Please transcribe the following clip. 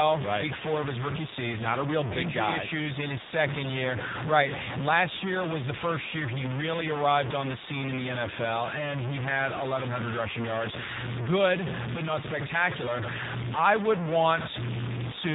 right. week four of his rookie season. Not a real big injury guy. issues in his second year. Right. Last year was the first year he really arrived on the scene in the NFL, and he had 1,100 rushing yards. Good, but not spectacular. I would want to